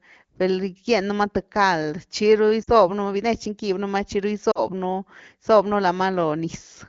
val’na giennu ma th cald, tchiru gisob nú biniech ni quiby nú ma tchi ru gisob nú- tchi ru gisob nú lama lo niz